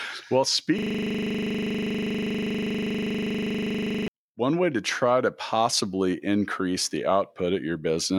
well, speaking one way to try to possibly increase the output at your business